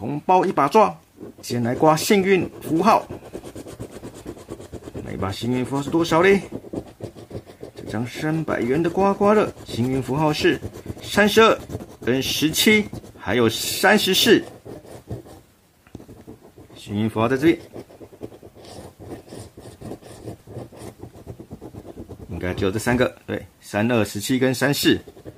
红包一把抓！先来刮幸运符号，来一把幸运符号是多少呢？这张三百元的刮刮乐幸运符号是三十二跟十七，还有三十四，幸运符号在这里。应只有这三个，对，三二十七跟三四，